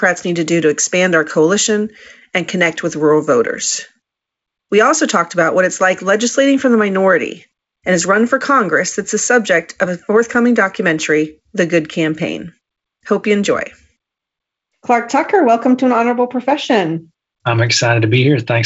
need to do to expand our coalition and connect with rural voters. We also talked about what it's like legislating from the minority and his run for Congress that's the subject of a forthcoming documentary, The Good Campaign. Hope you enjoy. Clark Tucker, welcome to an honorable profession. I'm excited to be here. Thanks